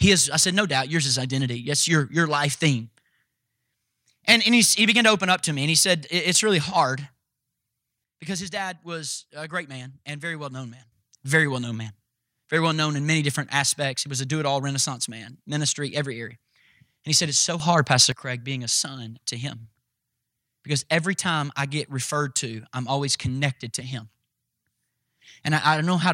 he is, I said, No doubt, yours is identity. Yes, your, your life theme. And, and he, he began to open up to me and he said, It's really hard because his dad was a great man and very well known man, very well known man, very well known in many different aspects. He was a do it all Renaissance man, ministry, every area. And he said, It's so hard, Pastor Craig, being a son to him because every time I get referred to, I'm always connected to him. And I, I know how